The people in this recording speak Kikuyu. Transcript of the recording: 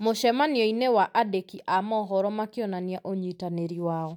mũcemanio-inĩ wa andĩki a mohoro, makĩonania ũnyitanĩri wao.